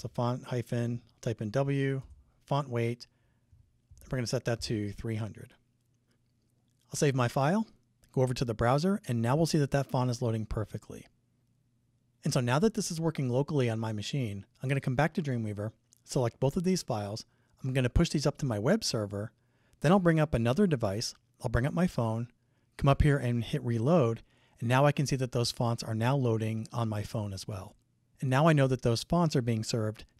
font hyphen, type in W, font weight. We're going to set that to 300. I'll save my file, go over to the browser, and now we'll see that that font is loading perfectly. And so now that this is working locally on my machine, I'm going to come back to Dreamweaver, select both of these files. I'm going to push these up to my web server. Then I'll bring up another device. I'll bring up my phone, come up here and hit reload, and now I can see that those fonts are now loading on my phone as well. And now I know that those fonts are being served